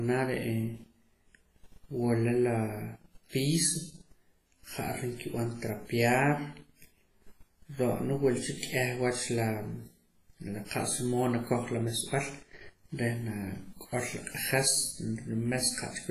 re'ee wula laa piso ja'ar nkib'an trapear ro'na wul cha k'eh wach laa la qa'sa moo nakoj la mesb'al reh naak'ol la q'ajas nrimes qa'cha